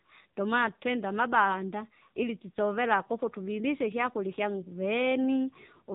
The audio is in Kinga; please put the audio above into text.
Ndomana tenda amabanda, ilisisovela kuku tuvilise ikyakurya ikya ng'uku veeni,